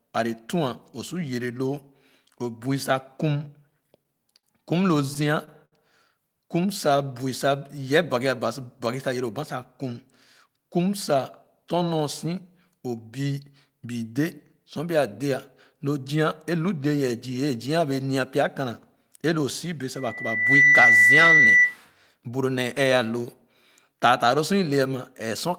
ale tuan o su yere loo o buu sa kum kum lo zia kum sa buo sa ye ba kia ba ba ki sa yere bu banh sa kum kum sa tɔn ɔɔn so o bii bi dé sor bia dé ah lo zia é lo le ye zii a bee nua pya kana e loo au bee sa ba kɔ ba bui ka zia a he bu nor nee ee aloo taa taa lo sor e le ama a mu sor